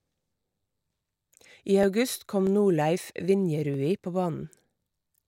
I august kom Norleiv Vinjerui på banen.